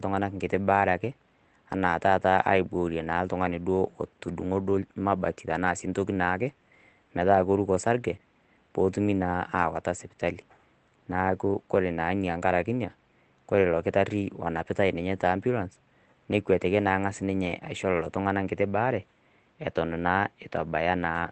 iltung'ana naa enkiti baare ake, anaa naa taata aiborie naa oltung'ani otudung'o duo mabati anaa sii ai toki naake, metaa keruko osarge, pee etumi naa awaita sippitali. Neaku naa ore naa tenkaraki ina, ore io kitari onapitai ninye te ambulance, nekwetiki naa ang'as aisho ninye lelo tung'ana enkiti baare, ewuen eitu naa ebaya